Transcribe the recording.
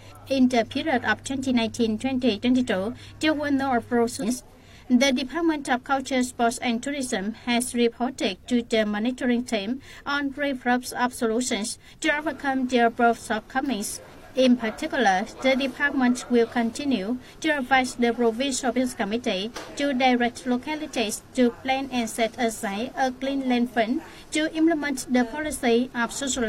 In the period of 2019-2022, there were no pro-socialization province. The Department of Culture, Sports and Tourism has reported to the monitoring team on reports of solutions to overcome their both shortcomings. In particular, the department will continue to advise the provincial business committee to direct localities to plan and set aside a clean land fund to implement the policy of